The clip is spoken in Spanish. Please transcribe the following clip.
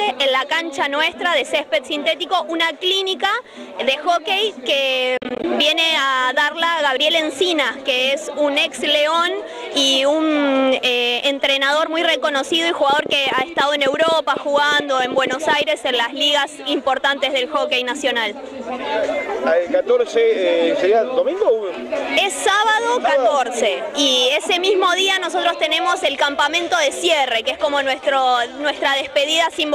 en la cancha nuestra de césped sintético, una clínica de hockey que mm, viene a darla Gabriel Encinas, que es un ex león y un eh, entrenador muy reconocido y jugador que ha estado en Europa jugando en Buenos Aires en las ligas importantes del hockey nacional. Ah, el 14 eh, sería domingo. Es sábado 14 y ese mismo día nosotros tenemos el campamento de cierre, que es como nuestro, nuestra despedida